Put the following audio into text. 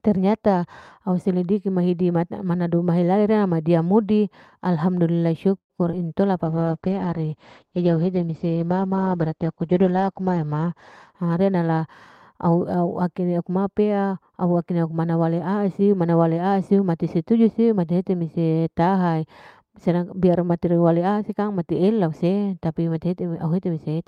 Ternyata au selidiki, mana duma hilale ria modi alhadulillah syukur, intola papaleri, jadi au hete mese mama berarti aku jodo laku maima, harenala aku ma pea au akina pea asiu mana walea, siu mati setuju, siu mati hete taha sedangkan biar mater walea sekang mati elau, mati elau sei tapi mati hete, au hete mete